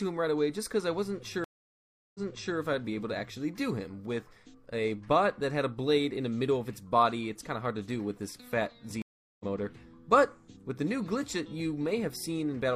to him right away just because I wasn't sure if I'd be able to actually do him. With a bot that had a blade in the middle of its body, it's kind of hard to do with this fat Z-Tech motor. But with the new glitch that you may have seen in